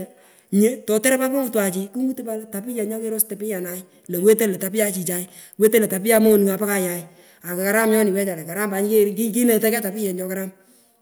nyu totoroi papongu twachi kungut lo tapia nyakeros tapianaj lo wetoi lo tapia chichay wetoi lo tapia monungai po kayai akukaram nyoni wechara karam pat nyini kinetoi kegh tapia nyokaram.